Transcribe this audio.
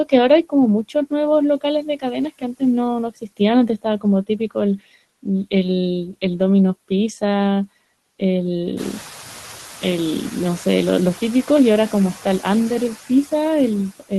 que ahora hay como muchos nuevos locales de cadenas que antes no, no existían. Antes estaba como típico el, el, el Domino's Pizza, el, el, no sé, lo- los típicos. Y ahora como está el Under Pizza, el,